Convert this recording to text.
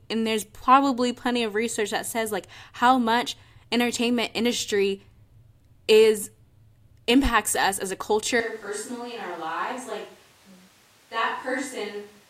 and there's probably plenty of research that says like how much entertainment industry is impacts us as a culture personally in our lives like that person